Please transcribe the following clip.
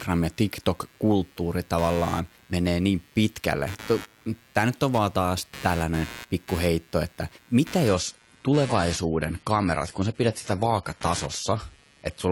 ja TikTok-kulttuuri tavallaan menee niin pitkälle? Tämä nyt on vaan taas tällainen pikkuheitto, että mitä jos tulevaisuuden kamerat, kun sä pidät sitä vaakatasossa, että sulla